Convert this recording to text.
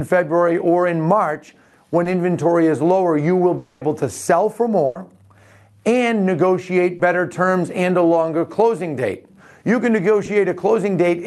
February or in March, when inventory is lower, you will able to sell for more and negotiate better terms and a longer closing date. You can negotiate a closing date